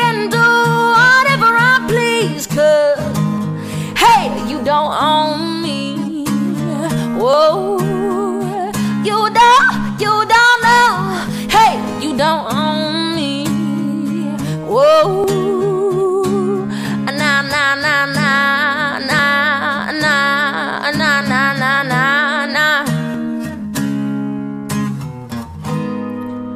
and do whatever I please. Cause, hey, you don't own me. Whoa.